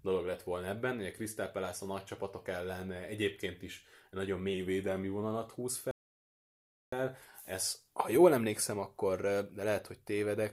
dolog lett volna ebben. Ugye Crystal Palace a nagy csapatok ellen egyébként is nagyon mély védelmi vonalat húz fel. Ez, ha jól emlékszem, akkor de lehet, hogy tévedek,